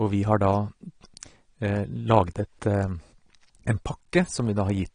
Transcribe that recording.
Og vi har da laget et en pakke som vi da har gitt